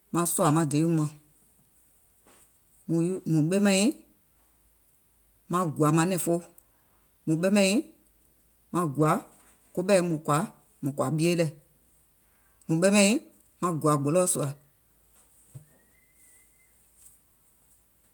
maŋ sòà maŋ deèum mȧŋ, mùŋ ɓemȧŋ nyiìŋ maŋ gùà manɛ̀ŋ foo, mùŋ ɓemȧŋ nyiìŋ maŋ gùà koɓɛ̀, koɓɛ̀iùm kɔ̀à ɓie lɛ̀, mùŋ ɓemàŋ nyiìŋ maŋ gùà gboloɔ̀ sùà.